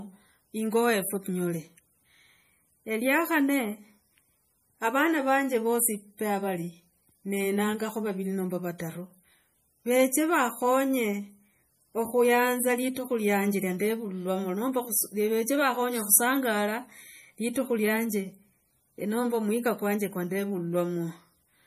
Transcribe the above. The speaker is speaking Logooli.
yingo wefwe vunyole. lyakha nne avana vanje vosi pe avali, nela kho vavire nomba vataru veche vakhonye okhuyanza litukhu iyanje iya ndevulwamo, nomba veche vakhonye khusangala litukhu iyanje nomba omwika kwanje kwa ndevulwamo